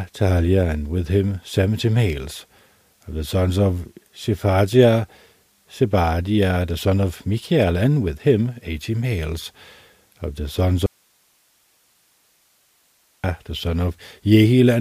Ataliah, and with him 70 males of the sons of Shephatiah, Sebadiah, the son of Michael, and with him 80 males of the sons the son of Yehiel, and